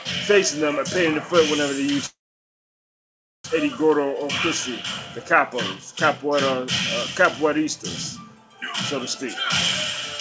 facing them a pain in the foot whenever they use Eddy Gordo or Christie, the capos, capoeira, uh, capoeiristas, so to speak.